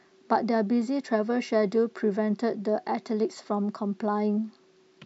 but their busy travel schedule prevented the athletes from complying